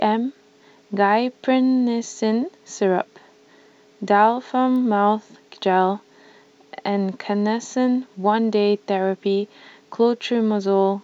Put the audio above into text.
M Syrup Difflam Mouth Gel and Canesten one Day Therapy Clotrimazole